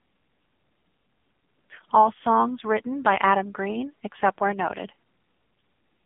All songs written by Adam Green, except where noted.